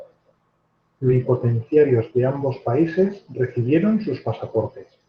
Los plenipotenciarios de ambos países recibieron sus pasaportes.